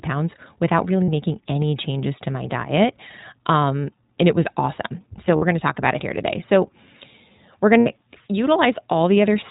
pounds without really making any changes to my diet. Um, and it was awesome. So, going to talk about it here today. So, we're going to utilize all the other